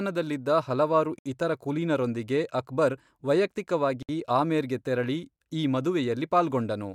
ಆಸ್ಥಾನದಲ್ಲಿದ್ದ ಹಲವಾರು ಇತರ ಕುಲೀನರೊಂದಿಗೆ ಅಕ್ಬರ್ ವೈಯಕ್ತಿಕವಾಗಿ ಆಮೇರ್ಗೆ ತೆರಳಿ, ಈ ಮದುವೆಯಲ್ಲಿ ಪಾಲ್ಗೊಂಡನು.